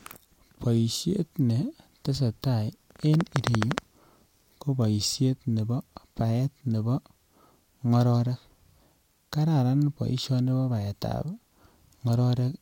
Boishet ne tesetai en ireyu ko boishet nebo baet nebo ngororek kararan boisioni bo baetab ngororek